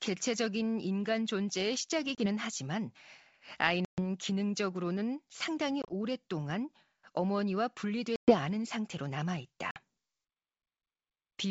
개체적인 인간 존재의 시작이기는 하지만 아이는 기능적으로는 상당히 오랫동안 어머니와 분리되지 않은 상태로 남아있다.